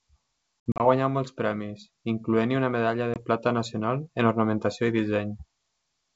Va guanyar molts premis, incloent-hi una Medalla plata nacional en ornamentació i disseny.